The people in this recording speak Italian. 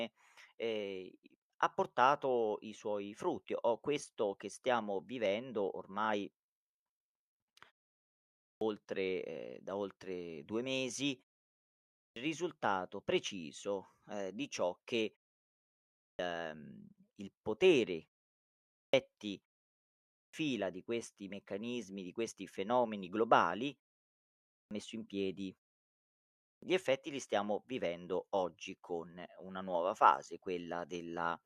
ehm, ha portato i suoi frutti, o questo che stiamo vivendo ormai oltre ehm, da oltre 2 mesi, è risultato preciso, ehm, di ciò che, ehm, il potere che effetti, fila di questi meccanismi, di questi fenomeni globali, messo in piedi. gli effetti li stiamo vivendo oggi con una nuova fase, quella della